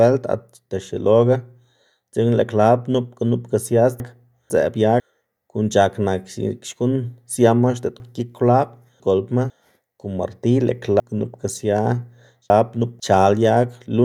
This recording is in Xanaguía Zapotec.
bueld ata xieloga dzekna lëꞌ klab nupga nupga sia sdzëꞌb yag. Guꞌn c̲h̲ak nak x̱iꞌk xkuꞌn siama xdeꞌdgolbma gik klab kon martiy lëꞌ klab nupga nupga sia xchal yag lo